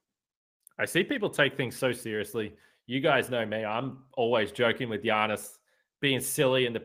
I see people take things so seriously. You guys know me. I'm always joking with Giannis, being silly in the